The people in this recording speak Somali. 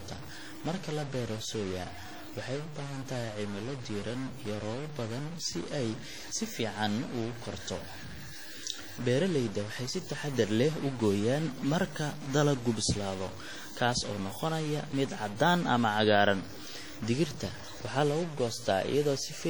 Marka la beero, soya waxay u baahan tahay cimilo diiran iyo roobab badan si ay si fiican ugu korto. Beeraleyda waxay si taxaddar leh u gooyaan marka dalagu bislaado, kaas oo noqonaya mid cadaan ama cagaaran. Digirta waxaa lagu goostaa iyadoo si